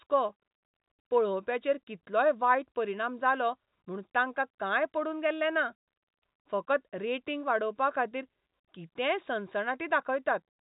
हुस्को. पळोवप्यांचेर कितलोय वायट परिणाम जालो म्हूण तांकां कांय पडून गेल्लें ना. फकत रेटिंग वाडोवपाखातीर कितेंय सनसनाटी दाखयतात.